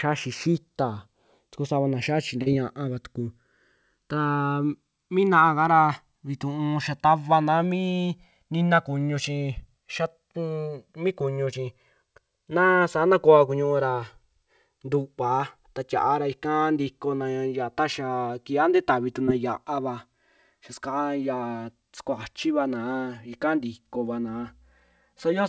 xiaa xi'i xiita tuku savana xia chinte ña'ava tuku taa mi na'a kaara vituu xia tavana mii nina kuñu chii xat- kun mi kuñu chi, naa saa nakoa kuñuua ra ntu'uvaa, ta tia'a ra ikaa ntikona taxaa kiji ante tavituna xia'ava, yasa ia sukuachi vaana ika tikikovanaa, saa xio